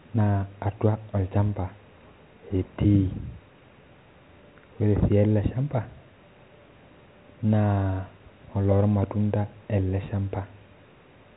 naa atua olchamba etii, ore sii ele shamba naa olormatunda ele shamba,